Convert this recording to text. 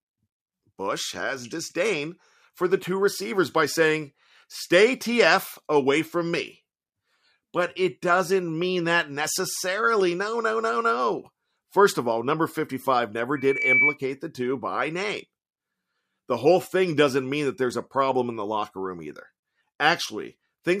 Bush has disdain for the two receivers by saying, Stay TF away from me but it doesn't mean that necessarily. No, no, no, no. First of all, number 55 never did implicate the two by name. The whole thing doesn't mean that there's a problem in the locker room either. Actually, things